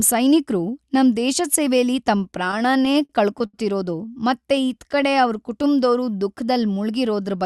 ಸೈನಿಕ್ರು ನಮ್ ದೇಶದ್ ಸೇವೆಲಿ ತಮ್‌ ಪ್ರಾಣನೇ ಕಳ್ಕೋತಿರೋದು ಮತ್ತೆ ಇತ್ಕಡೆ ಅವ್ರ್‌ ಕುಟುಂಬ್ದೋರು ದುಃಖದಲ್‌ ಮುಳ್ಗಿರೋದ್ರ್‌